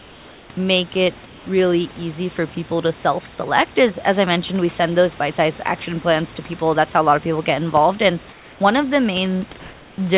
make it really easy for people to self select is, as I mentioned, we send those bite sized action plans to people. That's how a lot of people get involved. And one of the main